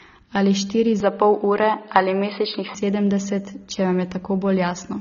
Ali štiri za pol ure, ali mesečnih sedemdeset, če vam je tako bolj jasno.